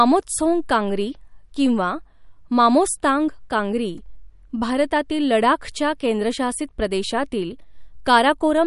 मामोस्तोंग कांगरी किंवा मामोस्तांग कांगरी, भारतातील लडाखच्या केंद्रशासित प्रदेशातील काराकोरम